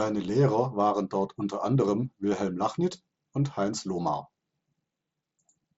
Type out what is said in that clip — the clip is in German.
Seine Lehrer waren dort unter anderem Wilhelm Lachnit und Heinz Lohmar.